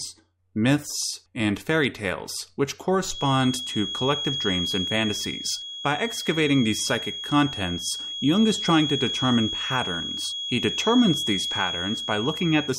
myths, and fairy tales, which correspond to collective dreams and fantasies. By excavating these psychic contents, Jung is trying to determine patterns. He determines these patterns by looking at the